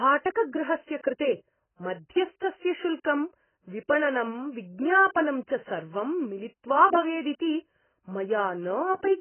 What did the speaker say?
भाटकगृहस्य कृते मध्यस्थस्य शुल्कं विपणनं विज्ञापनं च सर्वं मिलित्वा भवेदिति मया न